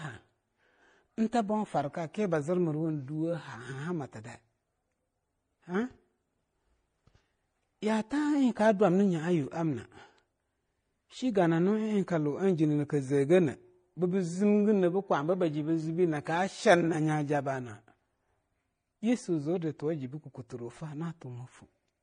ha ta bonfarka biba zrmrwun duwe'ea ha hanhamatdei ang ya taeye eing ka dwamninya'ayu amna shigana nu'a eing kalu na naka ze ganei bbzmge na bna kwabbaje bbzbei na ka shin na nyajabana yesu ziuda a tuwaje bkkutrweh fa na tuwa fon